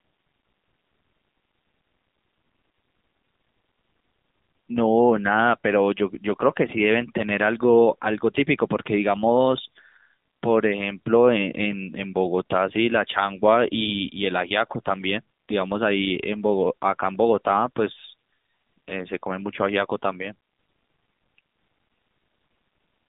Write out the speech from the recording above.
No, nada, pero yo, yo creo que sí deben tener algo, algo típico, porque digamos, Por ejemplo, en, en, en Bogotá, sí, la changua y, y el ajiaco también. Digamos, ahí en Bogo- acá en Bogotá, pues eh, se come mucho ajiaco también.